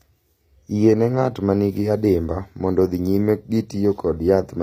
Yiene ng’at ma nigi adimba mondo odhi nyime gi tiyo kod yath ma